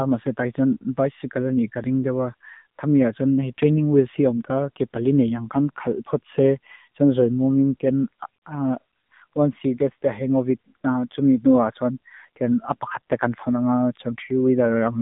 ma se da zun. Mbai si galan ni garing dewa kami a zun. Training will see om da kebalini yang kan kal po tse zun zoi mongin gen. Buwan si gas da hengovit na zumi nua zun gen. Apakate kan san nga zun triwi da rungten